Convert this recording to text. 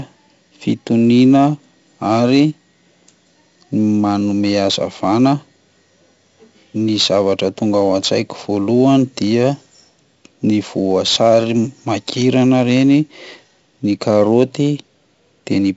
fitonihana ary manome hazavana, ny zavatra tonga ao an-tsaiko voalohany dia ny voasary makirana ireny, ny karoty, de ny